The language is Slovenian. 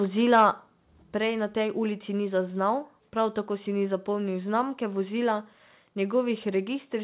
vozila prej na tej ulici ni zaznal, prav tako si ni zapomnil znamke vozila, njegovih registrskih